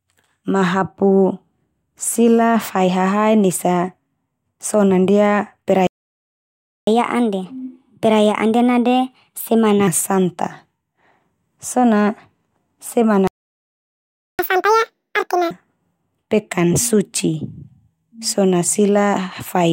Ma hapu sila fai hahaen esa so na ndia perayaan ndia. Perayaan ndia nade Semana santa. So na, Semana santa ia arti na pekan suci. So na sila fai